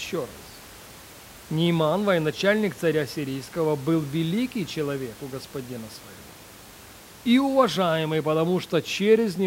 Еще раз. Нейман, военачальник царя сирийского, был великий человек у господина своего и уважаемый, потому что через